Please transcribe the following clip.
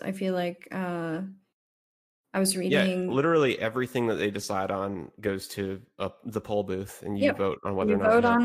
i feel like uh i was reading yeah, literally everything that they decide on goes to uh, the poll booth and you yep. vote on whether you or not vote on